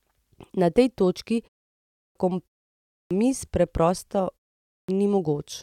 Na tej točki kompromis preprosto ni mogoč.